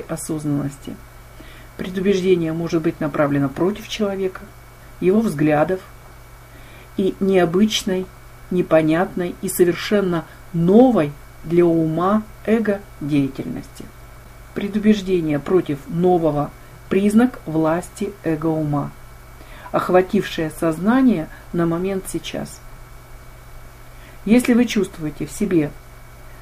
осознанности. Предубеждение может быть направлено против человека, его взглядов и необычной, непонятной и совершенно новой для ума эго деятельности. Предубеждение против нового – признак власти эго-ума, охватившее сознание на момент сейчас. Если вы чувствуете в себе